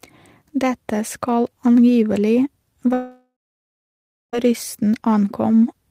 Dette skal angivelig terroristen ankom